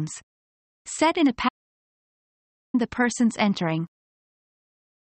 Set in a the persons entering.